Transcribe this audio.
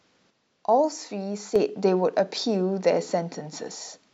all three said they would appeal their sentences